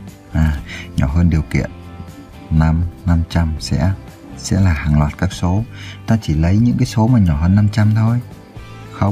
à, nhỏ hơn điều kiện 5 500 sẽ sẽ là hàng loạt các số ta chỉ lấy những cái số mà nhỏ hơn 500 thôi không